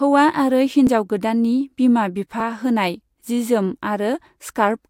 हौवा आरो हिन्जाव गोदाननि बिमा बिफा होनाय जिजोम आरो स्कार्फ